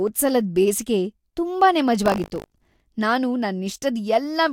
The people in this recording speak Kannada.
ಹೋದ್ಸಲದ್ ಬೇಸಿಗೆ ತುಂಬಾನೇ ಮಜವಾಗಿತ್ತು. ನಾನು ನನ್ನಿಷ್ಟದ್ ಎಲ್ಲಾ